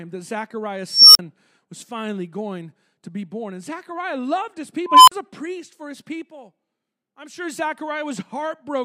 that Zachariah's son was finally going to be born. And Zachariah loved his people, was a priest for his people. I'm sure Zachariah was heartbroken